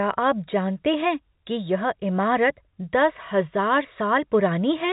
आप जानते हैं कि यह इमारत दस हजार साल पुरानी है?